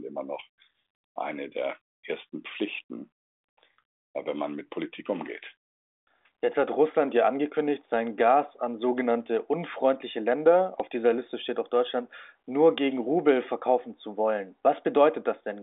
immer noch eine der ersten Pflichten wenn man mit Politik umgeht. Jetzt hat Russland ja angekündigt, sein Gas an sogenannte unfreundliche Länder, auf dieser Liste steht auch Deutschland, nur gegen Rubel verkaufen zu wollen. Was bedeutet das denn